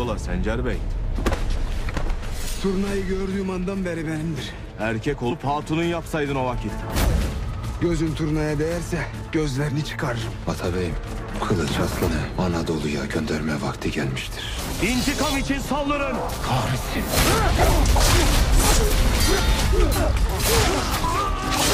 Sencer Bey? Turnayı gördüğüm andan beri benimdir. Erkek olup hatunun yapsaydın o vakit. Gözün turnaya değerse gözlerini çıkarırım. Atabeyim, Kılıç Aslan'ı Anadolu'ya gönderme vakti gelmiştir. İntikam için saldırın! Kahretsin!